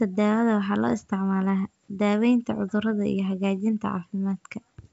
daawada waxaa loo isticmaalaa daaweynta cudurada iyo hagaajinta caafimaadka.